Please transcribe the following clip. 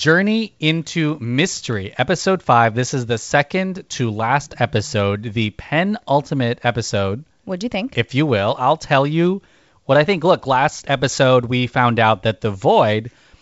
Journey into Mystery, episode five. This is the second to last episode, the penultimate episode, what do you think? if you will. I'll tell you what I think. Look, last episode we found out that the Void